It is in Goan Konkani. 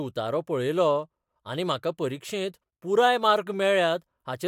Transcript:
उतारो पळयलो आनी म्हाका परीक्षेंत पुराय मार्क मेळ्ळ्यात हाचेर